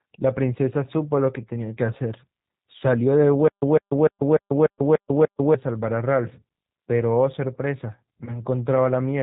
la princesa supo lo que tenía que hacer. Salió de vuelta salvar a Ralph, pero oh sorpresa, no encontraba la miel.